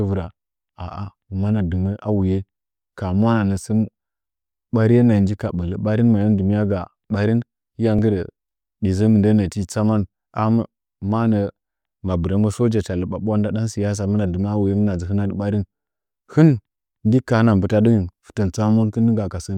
vɨra aa mana dɨmɚɚ a wuye ka ha mwanana sɚn ɓariye nɚɚnji ka ɓɚlɚ ɓarin nɚɚ dɨmyaga hɨya nggɨrɚ ɓɨzɚ mɨndɚn nɚɚ ti tsaman ma nɚɚ ma bɨrɚmɚ saja hɨcha lɨba ɓwan nda ɗan siyasa a wuye hɨmina dzɨ hɨnadɨ barih hɨn ndeka hɨna mbɚtadɨnyi fɨt mɨ tsa ma monkɨn ka sɚ